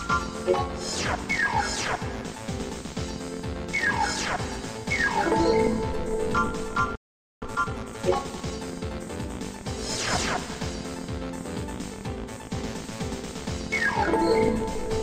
Thank you.